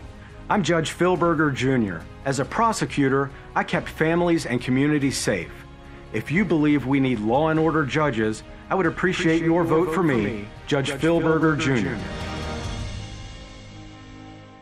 I'm Judge Phil Berger Jr. As a prosecutor, I kept families and communities safe. If you believe we need law and order judges, I would appreciate your vote for me, Judge Phil Berger Jr.